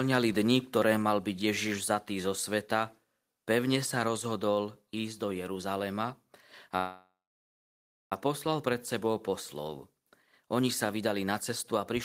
naplňali dni, ktoré mal byť Ježiš zatý zo sveta, pevne sa rozhodol ísť do Jeruzalema a poslal pred sebou poslov. Oni sa vydali na cestu a prišli